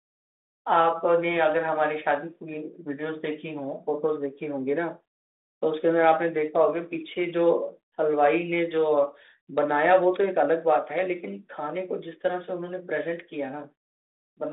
आपने अगर हमारी शादी की वीडियोस देखी हों फोटोज देखी होंगी ना तो उसके अंदर आपने देखा होगा पीछे जो हलवाई ने जो बनाया वो तो एक अलग बात है लेकिन खाने को जिस तरह से उन्होंने प्रेजेंट किया ना मतलब